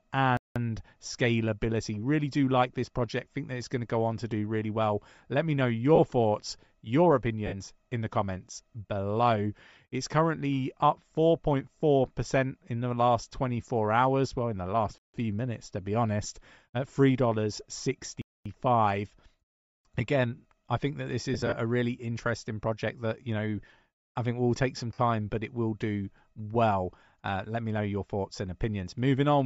and scalability. Really do like this project. Think that it's going to go on to do really well. Let me know your thoughts, your opinions in the comments below. It's currently up 4.4% in the last 24 hours, well, in the last few minutes, to be honest, at $3.65. Again, I think that this is a, really interesting project that, you know, I think will take some time, but it will do well. Uh, let me know your thoughts and opinions. Moving on,